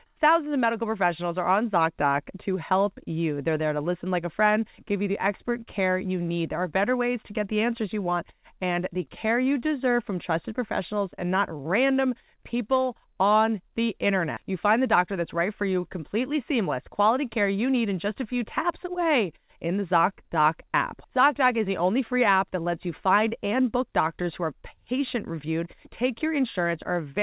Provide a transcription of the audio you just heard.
Thousands of medical professionals are on ZocDoc to help you. They're there to listen like a friend, give you the expert care you need. There are better ways to get the answers you want and the care you deserve from trusted professionals and not random people on the internet. You find the doctor that's right for you, completely seamless, quality care you need in just a few taps away in the ZocDoc app. ZocDoc is the only free app that lets you find and book doctors who are patient reviewed, take your insurance, are